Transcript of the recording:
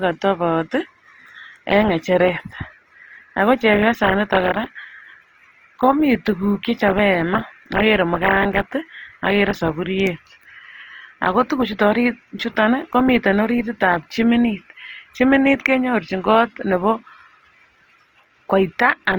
nekatabat ii en ngecheret ago chepyosaniton koraa ko mi tuguk chechobe en maa agere mukanget ,agere sabutyet ago tuguk chuton komiten oriritab chiminit , chiminit kenyorchin kot nebo koita